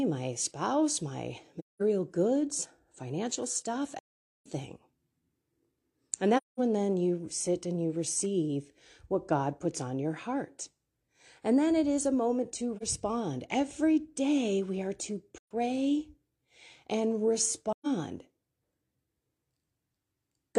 my spouse, my material goods, financial stuff, everything. And when then you sit and you receive what God puts on your heart. And then it is a moment to respond. Every day we are to pray and respond.